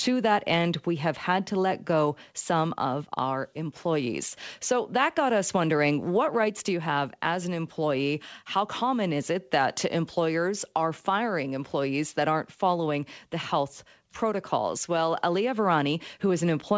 To that end, we have had to let go some of our employees. So that got us wondering what rights do you have as an employee? How common is it that employers are firing employees that aren't following the health protocols? Well, Aliya Virani, who is an